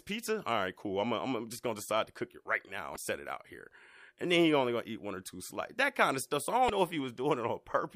pizza? All right, cool. I'm, a, I'm just going to decide to cook it right now set it out here. And then he only going to eat one or two slices. That kind of stuff. So I don't know if he was doing it on purpose,